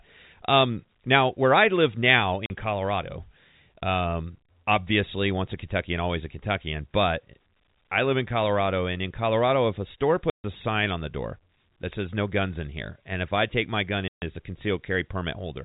Um, now, where I live now in Colorado, um, obviously once a Kentuckian, always a Kentuckian, but I live in Colorado, and in Colorado, if a store puts a sign on the door that says no guns in here, and if I take my gun as a concealed carry permit holder,